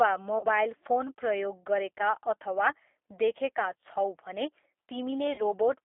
वा mobile phone प्रयोग गरेका अथवा देखेका छौ भने तिमीले रोबोट